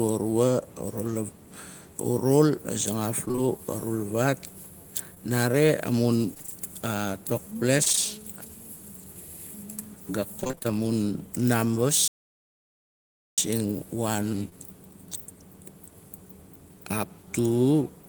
uru maurull. nare amun tokples, ga kot amun nambas sin one up to